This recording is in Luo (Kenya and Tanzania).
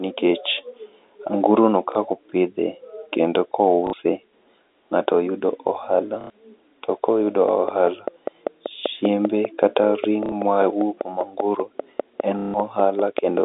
nikech anguro no kaka opidhe kendo ka ouse, ng'ato yudo ohala to koyudo ohala to chiembe kata ring'o mowuok kuom anguro en ohala kendo